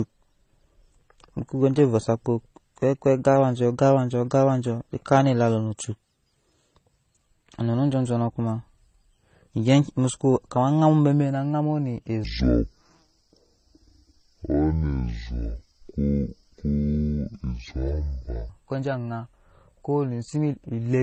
mukogo je voza kpo gan awa joo gan awaja kan anet als no cuk anunu janjan nɔ kuman egye ke musake kama anɔam benben nɛ wene ezop wenen ezop ko. ke ezop bang ko je anjaa kene siman elek